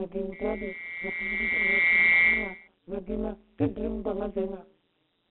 nga gi wudar azèi, nga gi ngasa ta dur nga ba nga ndzay nga gine.